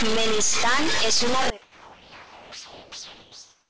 Turkmenistán es una